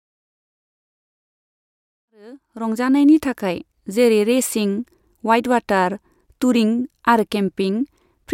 नाउफोरा दायो बादायलायनाय आरो रंजानायनि थाखाय जेरै रेसिं, वाइटवाटार, टूरिं आरो केम्पिं,